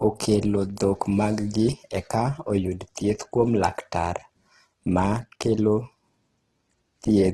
okelo dhok maggi eka oyud thieth kuom laktar makelo thieth